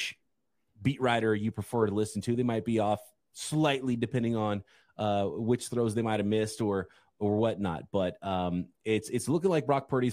beat writer you prefer to listen to, they might be off slightly depending on uh, which throws they might have missed or or whatnot. But um, it's it's looking like Brock Purdy's